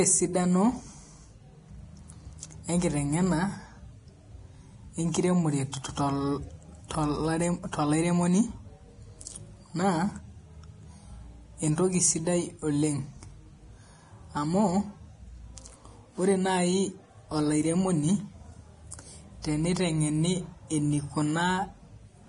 esidano enkitengena enkiremore to lairemoni naa entoki sidai oleng amuu ore naai olairemoni teneitengeni eneikunaa